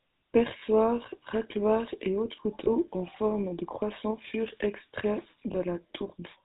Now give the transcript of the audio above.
Perçoirs, racloirs et autres couteaux en forme de croissants furent extraits de la tourbe.